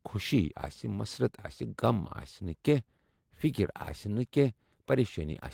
خوشی آسہِ مسّرت آسہِ غم آسہِ نہٕ کینٛہہ فِکِر آسہِ نہٕ کینٛہہ پریشٲنی آسہِ